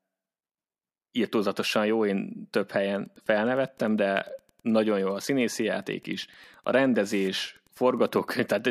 írtózatosan jó, én több helyen felnevettem, de nagyon jó a színészi játék is. A rendezés, forgatókönyv, tehát